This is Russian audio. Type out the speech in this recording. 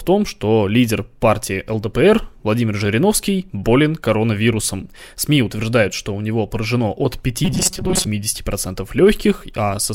том, что лидер партии ЛДПР Владимир Жириновский болен коронавирусом. СМИ утверждают, что у него поражено от 50 до 70% легких, а